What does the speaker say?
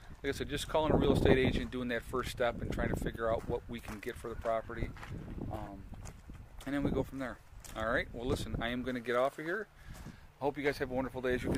like I said, just calling a real estate agent, doing that first step, and trying to figure out what we can get for the property, um, and then we go from there. All right. Well, listen, I am going to get off of here. I hope you guys have a wonderful day. As you can